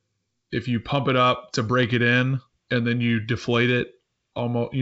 if you pump it up to break it in and then you deflate it almost you